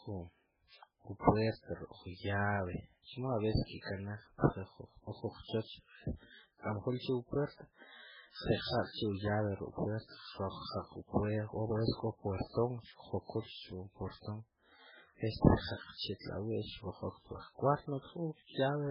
ju puerta ruk' ju llave chumo aves kekkanaj pjuqchoch kkämjul chi wu puert qjaq chi wu llave ruk' wu puet jroq tjaq wu puet koves ko pueton xkujokul k'chi chu wu porton aves tjeq k'chi tlawi xkujok pukuat pero llave